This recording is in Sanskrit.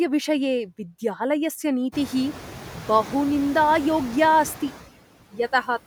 विषये विद्यालयस्य नीतिः बहु निन्दायोग्या अस्ति, यतः